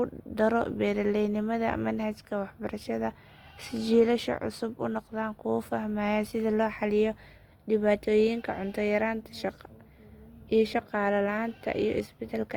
daro beeraleynimada manhajka waxbarashada si jiilasha cusub u noqdaan kuwo fahmaya sida loo xalliyo dhibaatooyinka cunto yaraanta, shaqo la’aanta, iyo isbedelka